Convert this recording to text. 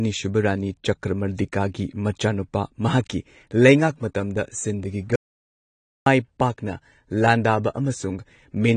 ꯑꯅꯤꯁꯨꯕ ꯔꯥꯅꯤ ꯆꯀ꯭ꯔꯃꯔꯗꯤꯀꯥꯒꯤ ꯃꯆꯥꯅꯨꯄꯥ, ꯃꯍꯥꯛꯀꯤ ꯂꯩꯉꯥꯛ ꯃꯇꯝꯗ ꯁꯤꯟꯙꯒꯤ ꯃꯥꯏ ꯄꯥꯛꯅ ꯂꯥꯟꯗꯥꯕ ꯑꯃꯁꯨꯡ ꯃꯤꯅꯥꯏ